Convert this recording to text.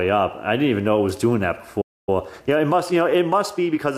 way up. I didn't even know it was doing that before. Yeah, it must, you know, it must be because